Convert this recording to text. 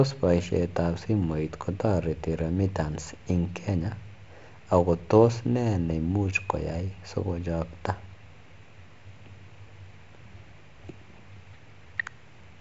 paishet ap simoit kotoreti remittance ing Kenya ako tos ne nemuch keyai sokochakta?